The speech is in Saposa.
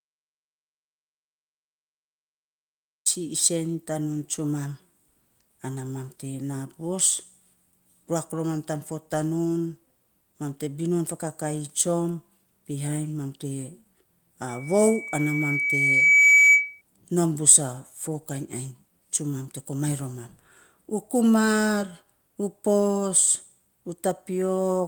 isen isen tanus tsumam, ana mam te na bus, ruak ro mam tan fo tanun, mam te binun fo kakaii tsom bihain mam te a vou ana mam te nom bus a fo kainy ainy, tsumam te komainy romam. U komar, u pos, u tapiok